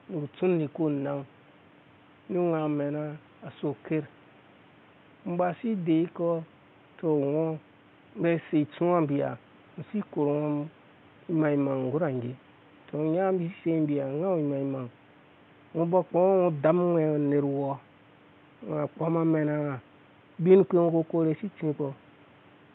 Ut sindi uku unang nu unga amena aso aker ungo uba usi ideyikɔ to ungo umbi asei itsuwanbi ha ungo usi ikoru imang mang nggura bgge tɔ ungo unyaɔ isei imbi ha unga imang mang ungo uba ukpoɔ ungo udam ungwe unerwɔɔ unge akpɔm ungo udan ungwɛ unerwoɔakpom amɛnanga ubikpi ungo uku ukore si itsikpɔ